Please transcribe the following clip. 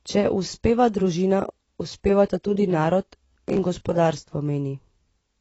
Če uspeva družina, uspevata tudi narod in gospodarstvo, meni.